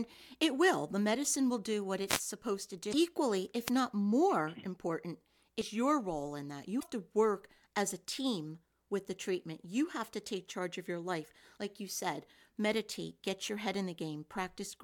it will. The medicine will do what it's supposed to do. equally, if not more important, is your role in that. You have to work as a team with the treatment. You have to take charge of your life. Like you said, meditate, get your head in the game, practice